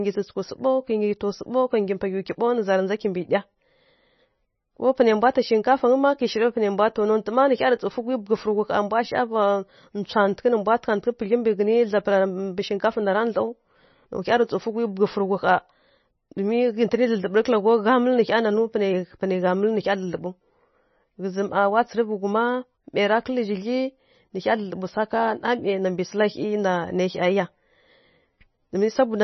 nggyi tsǝtsǝghǝ swu ɓaw, kǝi nggyi tsǝtsǝghǝ mpa gyiw kyi ɓaw, kǝi nggyi tsǝtsǝghǝ taw swu ɓaw nǝ za rǝ ndza kimbǝ ɗya. Ko panai mbwa ta shinkafangǝ má kǝi shirǝ ɓa panai mbwa taw to nontǝ ma nǝ mbwa rǝ tǝw fǝ gwi bǝldyifǝ rǝghui gha, mbwa shava ntsatǝghǝ nǝ mbwa tǝghatǝghǝ pudlyi mbǝ ghǝtǝni dapala mbǝ shinkafa nara dlaw. Nǝ hya rǝ tsǝw fǝ gwi bǝdlyifǝ rǝ ghui gha. Mi ghǝtǝnǝ nanaǝ kǝla ghaw ghá mǝlǝ panai gha mǝlǝ nǝ hya nanǝw panai-panai gha mǝlǝ nǝ hya dlǝdlǝɓǝw. Ghǝzǝ ma ghuma mai ra kǝlǝ zhidlyi wa tsǝrǝvǝ nǝ hyi dlǝdlǝɓǝ swa ká namai na mbǝ sǝla hyi na nai hya yá. Domin sabuda